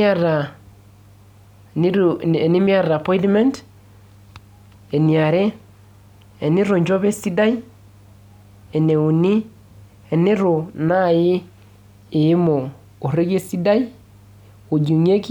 enimiata appointment, eniare, enitu nchopo esidai, eneuni enitu nai iimu orrekie sidai ojing'ieki